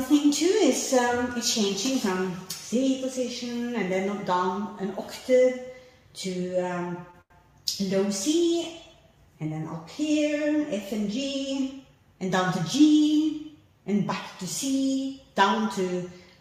thing too is um, it's changing from C position and then up down an octave to um, low C and then up here, F and G, and down to G, and back to C, down to